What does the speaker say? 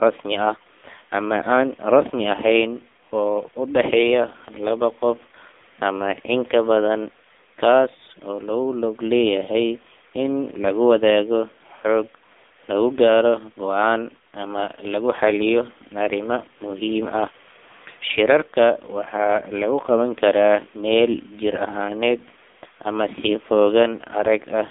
rasmi ah ama aan rasmi ahayn oo u dhexeeya laba qof ama in ka badan, kaas oo looga gol leeyahay in lagu wadaago xog, lagu gaaro go’aan, ama lagu xalliyo arrimo muhiim ah. Shirarka waxaa lagu qaban karaa meel jir ahaaneed ama si fogaan arag ah